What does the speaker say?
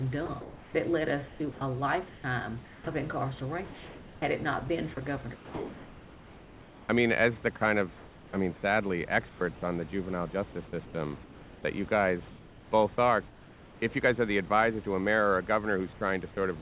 dumb that led us us to a lifetime of incarceration had it not been for Governor Cooper. I mean, as the kind of, I mean, sadly, experts on the juvenile justice system that you guys both are, if you guys are the advisor to a mayor or a governor who's trying to sort of